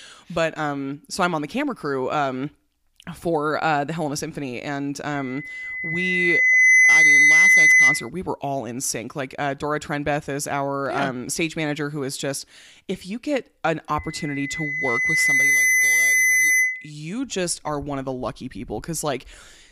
But um, so I'm on the camera crew um, for uh, the Helena Symphony, and um, we I mean, last night's concert, we were all in sync. Like uh, Dora Trenbeth is our yeah. um, stage manager, who is just if you get an opportunity to work with somebody like Dora, you you just are one of the lucky people because like